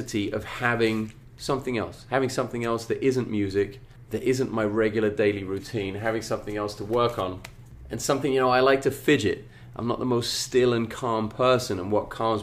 of having something else, having something else that isn't music, that isn't my regular daily routine, having something else to work on, and something, you know, I like to fidget. I'm not the most still and calm person, and what calms